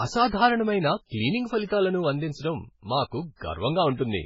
అసాధారణమైన క్లీనింగ్ ఫలితాలను అందించడం మాకు గర్వంగా ఉంటుంది.